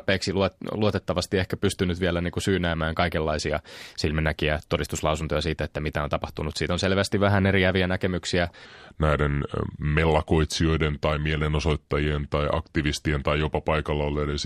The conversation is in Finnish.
tarpeeksi luotettavasti ehkä pystynyt vielä niin kuin syynäämään kaikenlaisia silminnäkiä todistuslausuntoja siitä, että mitä on tapahtunut. Siitä on selvästi vähän eriäviä näkemyksiä näiden mellakoitsijoiden tai mielenosoittajien tai aktivistien tai jopa paikalla olleiden